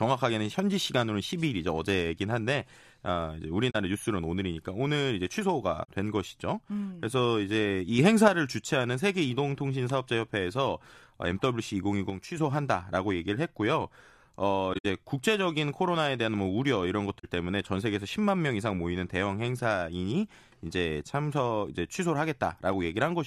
정확하게는 현지 시간으로는 12일이죠. 어제긴 이 한데 아, 이제 우리나라 뉴스는 오늘이니까 오늘 이제 취소가 된 것이죠. 음. 그래서 이제 이 행사를 주최하는 세계 이동통신사업자협회에서 어, MWC 2020 취소한다라고 얘기를 했고요. 어, 이제 국제적인 코로나에 대한 뭐 우려 이런 것들 때문에 전 세계에서 10만 명 이상 모이는 대형 행사이니 이제 참석 이제 취소를 하겠다라고 얘기를 한